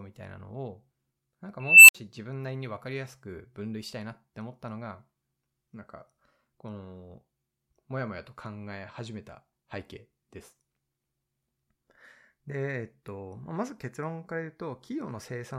うみたいなのを、なんかし自分なりに分かりやすく分類したいなって思ったのが、なんか、この、もやもやと考え始めた背景です。で、えっと、まず結論から言うと、企業の生産